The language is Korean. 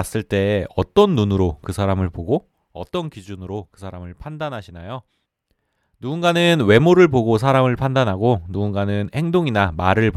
봤을 때 어떤 눈으로 그 사람을 보고 어떤 기준으로 그 사람을 판단하시나요? 누군가는 외모를 보고 사람을 판단하고 누군가는 행동이나 말을